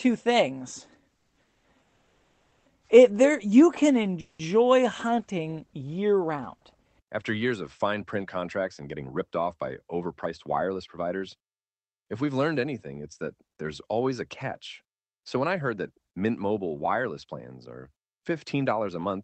two things, it, there you can enjoy hunting year round. After years of fine print contracts and getting ripped off by overpriced wireless providers, if we've learned anything, it's that there's always a catch. So when I heard that Mint Mobile wireless plans are $15 a month